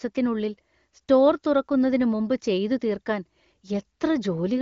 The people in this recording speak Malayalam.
ദിവസത്തിനുള്ളിൽ സ്റ്റോർ തുറക്കുന്നതിന് മുമ്പ് ചെയ്തു തീര്‍ക്കാന്‍ എത്ര ജോലികളാ